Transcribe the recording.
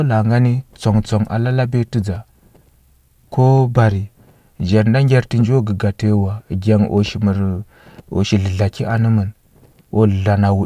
la a ngani tswangtswang a lalabiyatə dza. Ko bari janə nda ngyartə njo gəga tanyi wua, gyang u shi mər u shiu dlədla ki anə mən, u dlana wu